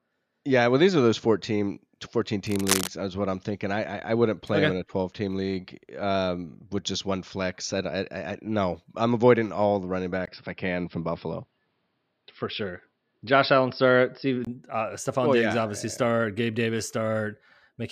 yeah, well these are those four 14 team leagues is what I'm thinking. I I, I wouldn't play okay. him in a 12 team league um, with just one flex. I, I, I no, I'm avoiding all the running backs if I can from Buffalo. For sure, Josh Allen start, Steven, uh, Stefon oh, Diggs yeah, obviously yeah, start, Gabe Davis start,